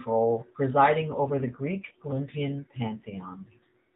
role, presiding over the Greek Olympian pantheon.